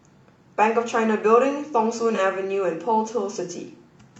Bank of China Building Thong Soon Avenue and Pearl's Hill City